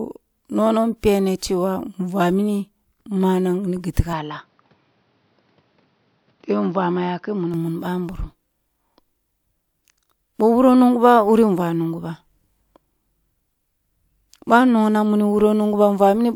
nuna mpeni chewa nvuah mini manang ni ghi ligha a lah, tebe nvuah ma yake wuni ɓani burum ɓoh wuro nunguba na wuri nvuah nungu ba, ɓoh a nunggna muno wuro nnngu ba nvuah mini